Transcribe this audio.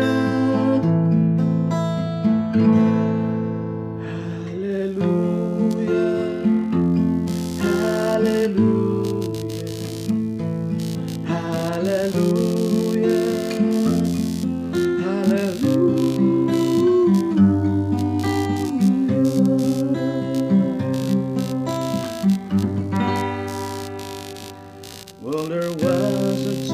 Well, there was a